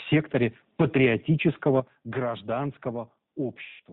секторе патриотического, гражданского общества,